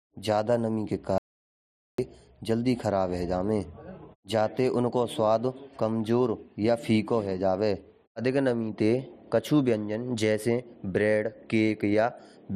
ज्यादा नमी के कारण जल्दी खराब है जावे। जाते उनको स्वाद कमजोर या फीको है जावे। अधिक नमी से कछु व्यंजन जैसे ब्रेड केक या